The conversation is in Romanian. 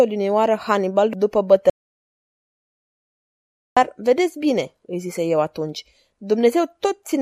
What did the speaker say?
o linioară Hannibal după bătălia Dar vedeți bine, îi zise eu atunci, Dumnezeu tot ține